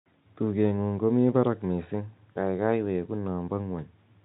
tugeng'ung komi barak missing gaigai wegun nombongweng'